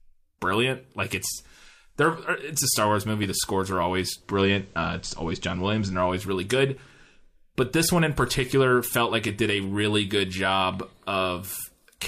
brilliant. Like it's there. It's a Star Wars movie. The scores are always brilliant. Uh, it's always John Williams, and they're always really good. But this one in particular felt like it did a really good job of